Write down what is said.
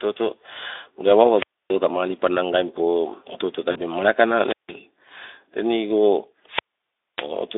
oto oto, ule awa nadoika maani pannang gaingpo oto oto tabeng malakana nee. Teng ningo oto